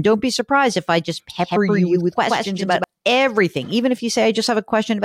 don't be surprised if I just pepper you with questions about everything. Even if you say, I just have a question